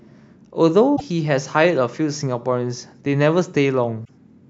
although he has hired a few Singaporeans they never stay long